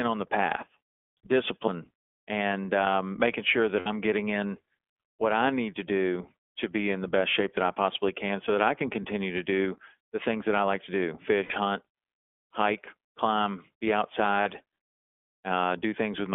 on the path, discipline, and um, making sure that I'm getting in what I need to do to be in the best shape that I possibly can so that I can continue to do the things that I like to do fish, hunt, hike, climb, be outside, uh, do things with my